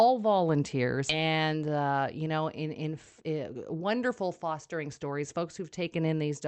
all volunteers, and uh, you know, in in, f- eh, wonderful fostering stories, folks who've taken in these